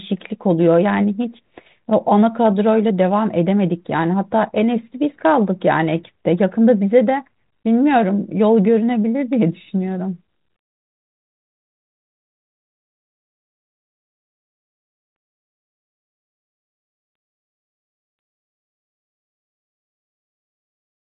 değişiklik oluyor. Yani hiç o ana kadroyla devam edemedik yani. Hatta en eski biz kaldık yani ekipte. Yakında bize de bilmiyorum yol görünebilir diye düşünüyorum.